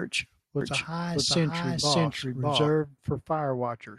was a high sentry bos reserved for fire-watchers.